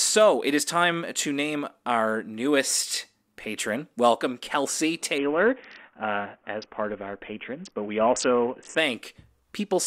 so it is time to name our newest patron. Welcome, Kelsey Taylor, uh, as part of our patrons. But we also thank people